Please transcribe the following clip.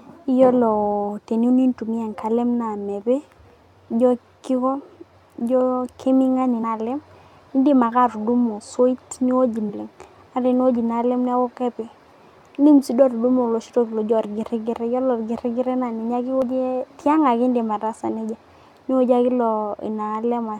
Iyiolo teniyeu nintumia enkalem naa meepi ijo keiming'ani ina alem idin ake atudumu soit niwoj ina oleng'. Ore pioj ona alem neeku keepij. Idim sii duo atudum oloshi toki aji orgirigire. Ore orgiregire naa ninye ake iwojie tiang' ake idim ataasa neija. Niojie ake ina alem